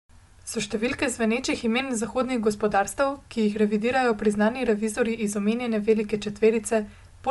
So številke zvenečih imen zahodnih gospodarstev, ki jih revidirajo priznani revizorji iz omenjene velike četverice,